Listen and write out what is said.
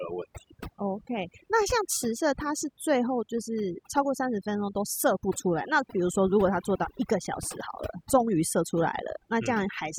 的问题了。OK，那像迟射，它是最后就是超过三十分钟都射不出来。那比如说，如果他做到一个小时好了，终于射出来了，那这样还是